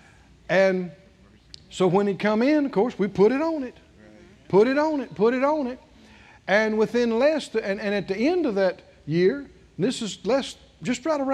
And so when he come in, of course, we put it on it. Put it on it, put it on it. And within less, th- and, and at the end of that year, this is less, just right